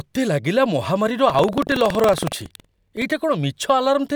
ମତେ ଲାଗିଲା ମହାମାରୀର ଆଉ ଗୋଟେ ଲହର ଆସୁଛି । ଏଇଟା କ'ଣ ମିଛ ଆଲାର୍ମ